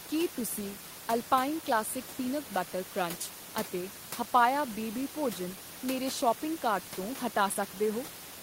ਕਿ ਤੁਸੀਂ Alpine classic peanut butter crunch ਅਤੇ ਹਪਪਆ ਬੇਬੀ ਭੋਜਨ ਮੇਰੇ ਸ਼ੋਪਿੰਗ ਕਾਰਟ ਤੋਂ ਹਟਾ ਸੱਕਦੇ ਹੋ ?